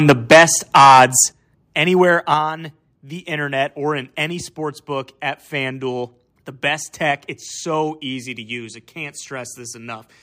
the best odds anywhere on the internet or in any sports book at FanDuel. The best tech, it's so easy to use. I can't stress this enough.